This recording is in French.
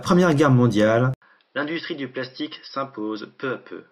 Première Guerre mondiale, l’industrie du plastique s’impose peu à peu.